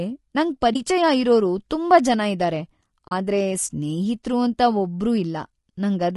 ನಂಗ್‌ ಪರಿಚಯ ಇರೋರು ತುಂಬಾ ಜನ ಇದಾರೆ ಆದ್ರೆ ಸ್ನೇಹಿತ್ರು ಅಂತ ಒಬ್ರೂ ಇಲ್ಲ, ನಂಗದೇ